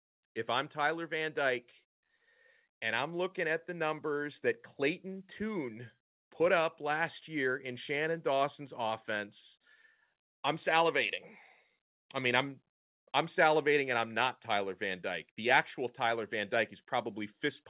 If I'm Tyler Van Dyke and I'm looking at the numbers that Clayton Tune put up last year in Shannon Dawson's offense, I'm salivating. I mean, I'm I'm salivating and I'm not Tyler Van Dyke. The actual Tyler Van Dyke is probably fist